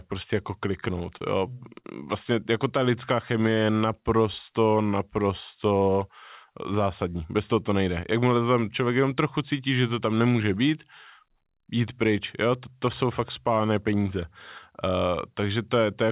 prostě jako kliknout. Jo. Hmm. Vlastně jako ta lidská chemie je naprosto, naprosto zásadní. Bez toho to nejde. Jakmile tam člověk jenom trochu cítí, že to tam nemůže být, jít pryč, jo, to, to jsou fakt spálené peníze. Uh, takže to je, to je